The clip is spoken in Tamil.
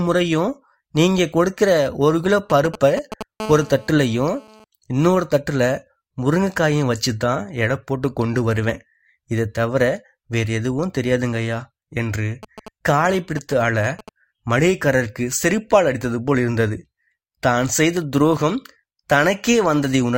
முறையும் நீங்கள் கொடுக்குற ஒரு கிலோ பருப்பை ஒரு தட்டுலையும் இன்னொரு தட்டில் முருங்கைக்காயும் வச்சு தான் எடை போட்டு கொண்டு வருவேன் இதை தவிர வேறு எதுவும் தெரியாதுங்கய்யா என்று காலை பிடித்து ஆள மடையக்காரருக்கு செருப்பால் அடித்தது போல் இருந்தது தான் செய்த துரோகம் தனக்கே வந்ததை